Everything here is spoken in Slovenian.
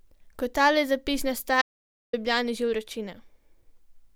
Ko tale zapis nastaja, Ljubljani že vročina.